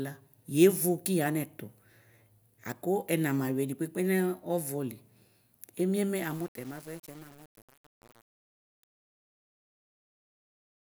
la yevo kɩyanɛtʋ aka ɛna mayɩ ɛdɩ kpekpe nɔvɔlɩ emie mɛ amʋtɛ maʒɔ ɛtsɛ mɛ amʋtɛ maʒɔ oo nanaxa amɛ ɛ nana kamɛ